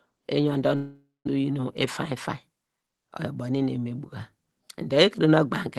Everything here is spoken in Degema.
nyio dor yin ifainy ifainy oyor ubo nu eni eva me buka dor ekire nu obanke